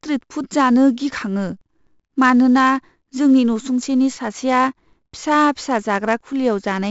street फुद जानो गिखाङो, मानोना जोंनि नसुंसेनि सासेआ फिसा फिसा जाग्रा खुलियाव